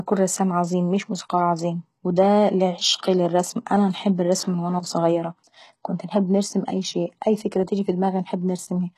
نكون رسام عظيم مش موسيقار عظيم. ودا لحبي وعشقي للرسم وانا وظغيرة، وكنت نرسم أي شيء، أي فكرة تيجي في ضماغي لازم نرسمها.